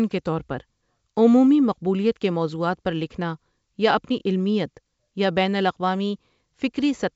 کے طور پر عمومی مقبولیت کے موضوعات پر لکھنا یا اپنی علمیت یا بین الاقوامی فکری سطح